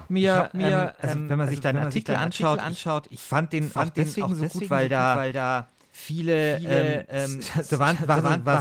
Ich habe mir, ähm, also wenn man sich deinen Artikel anschaut, ich fand den auch deswegen so gut, weil da viele, ähm, da waren,